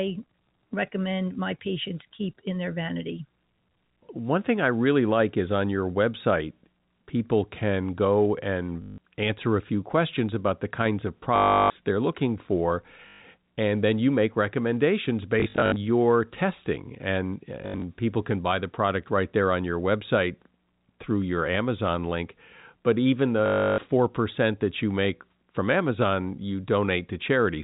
recommend my patients keep in their vanity. One thing I really like is on your website, people can go and answer a few questions about the kinds of products they're looking for. And then you make recommendations based on your testing, and, and people can buy the product right there on your website through your Amazon link. But even the, 4% that you make from Amazon, you donate to charity.